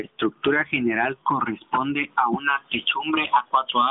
estructura general corresponde a una techumbre a cuatro